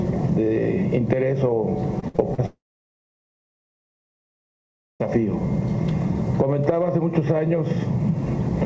interés o, o pasión desafío. Comentaba hace muchos años